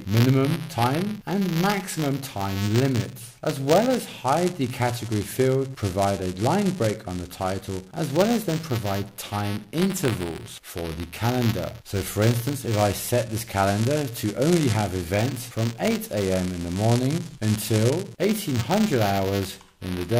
minimum time and maximum time limits, as well as hide the category field, provide a line break on the title, as well as then provide time intervals for the calendar. So for instance, if I set this calendar to only have events from 8am in the morning until 1800 hours in the